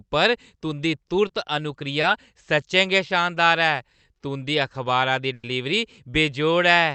उप्पर तुंʼदी तुर्त अनुक्रिया सच्चें गै शानदार ऐ। तुंʼदी अखबारा दी डलीवरी बेजोड़ ऐ।